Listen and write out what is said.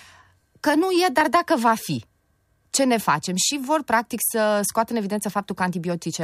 că nu e, dar dacă va fi ce ne facem și vor practic să scoată în evidență faptul că antibioticele